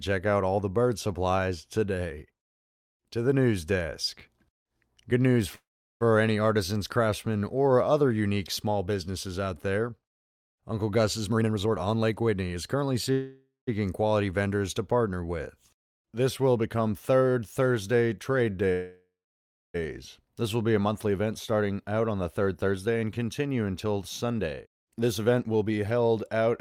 check out all the bird supplies today. To the news desk. Good news for any artisans, craftsmen, or other unique small businesses out there. Uncle Gus's Marina and Resort on Lake Whitney is currently seeking quality vendors to partner with. This will become third Thursday trade days. This will be a monthly event starting out on the third Thursday and continue until Sunday. This event will be held out